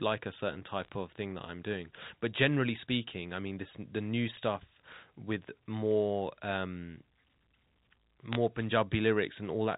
like a certain type of thing that I'm doing. But generally speaking, I mean, this the new stuff with more, um, more Punjabi lyrics and all that